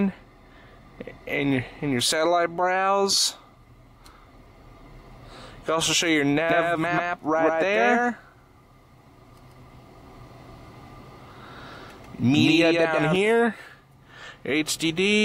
and your, and your satellite browse also show your nav map right there. Media down here. HDD,